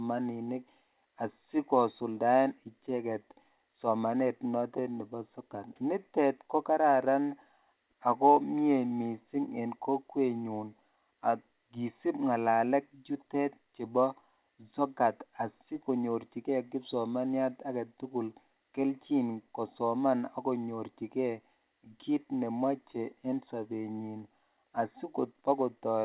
kipsomaninik asikosuldaen icheket somanet netot nebo sokat, nitet ko kararan ak ko miee mising en kokwenyun kisib ng'alalet chutet chubo sokat asikonyorchike kipsomaniat aketukul kelchin kosoman ak konyorchike kiit nemoche en sobenyin asikobokotoret